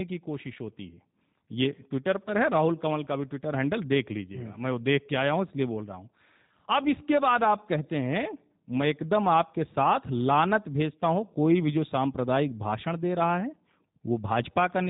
की कोशिश होती है ये ट्विटर पर है राहुल कमल का भी ट्विटर हैंडल देख लीजिएगा हम्म। मैं वो देख के आया हूँ इसलिए बोल रहा हूँ अब इसके बाद आप कहते हैं मैं एकदम आपके साथ लानत भेजता हूँ कोई भी जो सांप्रदायिक भाषण दे रहा है वो भाजपा का